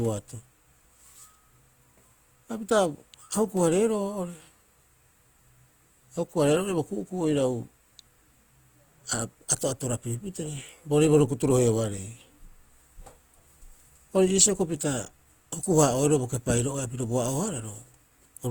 boato. Hapita a huku- hareeroo oo'ore, a huku- hareeroo bo ku'uku'u oirau a ato'atorapiu pitere boorii bo rukutu roheoarei. Ori iisio pita huku- haa'oeroo bo kepairo'oea piro bo a'oohararo oru